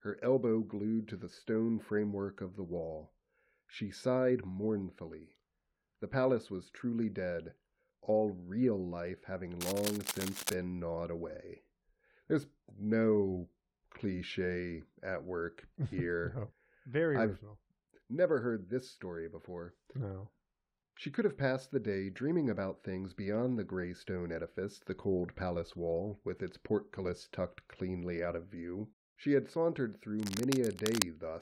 her elbow glued to the stone framework of the wall. She sighed mournfully. The palace was truly dead, all real life having long since been gnawed away. There's no cliche at work here. no. Very I've original. Never heard this story before. No. She could have passed the day dreaming about things beyond the gray stone edifice, the cold palace wall, with its portcullis tucked cleanly out of view. She had sauntered through many a day thus,